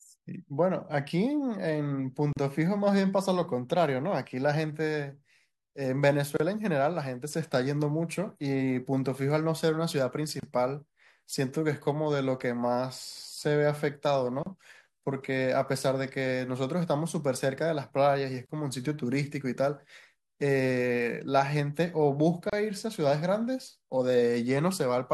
Bueno, aquí en, en Punto Fijo más bien pasa lo contrario, ¿no? Aquí la gente En Venezuela en general la gente se está yendo mucho y Punto Fijo al no ser una ciudad principal, siento que es como de lo que más se ve afectado, ¿no? Porque a pesar de que nosotros estamos súper cerca de las playas y es como un sitio turístico y tal, eh, la gente o busca irse a ciudades grandes o de lleno se va al